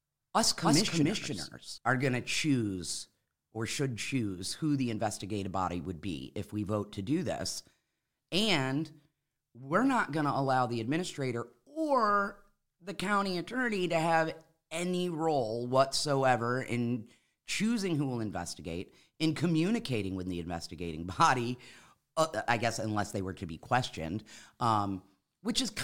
us commissioners are going to choose or should choose who the investigative body would be if we vote to do this. And we're not going to allow the administrator or the county attorney to have any role whatsoever in choosing who will investigate, in communicating with the investigating body, uh, I guess, unless they were to be questioned. Um, which is